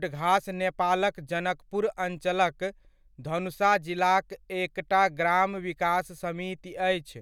घोडघास नेपालक जनकपुर अञ्चलक धनुषा जिलाक एकटा ग्राम विकास समिति अछि।